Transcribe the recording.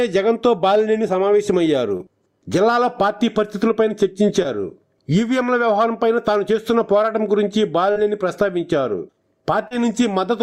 జగన్తో బాలినేని సమావేశమయ్యారు జిల్లాలో పార్టీ పరిస్థితులపైన చర్చించారు ఈవీఎంల వ్యవహారంపైన తాను చేస్తున్న పోరాటం గురించి బాలినేని ప్రస్తావించారు పార్టీ నుంచి మద్దతు